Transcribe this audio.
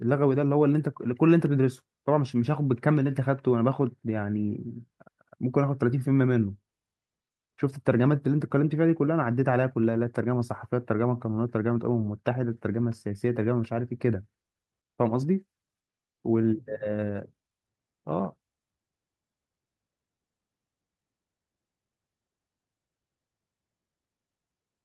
اللغوي ده اللي هو اللي انت كل اللي انت بتدرسه طبعا مش مش هاخد بالكم اللي انت خدته انا باخد يعني ممكن اخد 30% منه شفت الترجمات اللي انت اتكلمت فيها دي كلها انا عديت عليها كلها لا الترجمه الصحفيه الترجمه القانونيه الترجمه الامم المتحده الترجمه السياسيه الترجمه مش عارف ايه كده فاهم قصدي وال اه آه،